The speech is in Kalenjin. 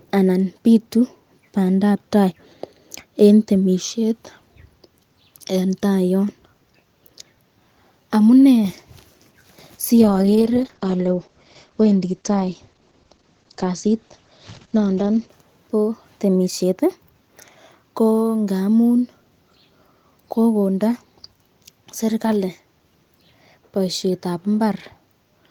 anan bitu bandap tai en temisiet en tai yon amune siogere ole wendi taikasit nondon bo temisiet ko ngamun kogonde serkalit boisiet ab mbar